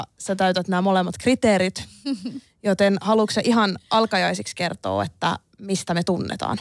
sä täytät nämä molemmat kriteerit. Joten haluatko ihan alkajaisiksi kertoa, että mistä me tunnetaan?